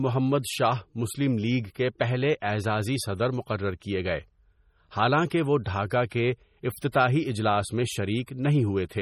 محمد شاہ مسلم لیگ کے پہلے اعزازی صدر مقرر کیے گئے، حالانکہ وہ ڈھاکہ کے افتتاحی اجلاس میں شریک نہیں ہوئے تھے۔